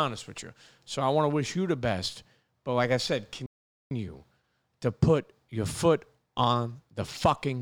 honest with you. So I want to wish you the best. But like I said, continue to put your foot on the fucking